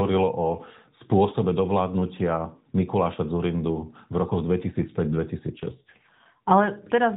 hovorilo o spôsobe dovládnutia Mikuláša Zurindu v rokoch 2005-2006. Ale teraz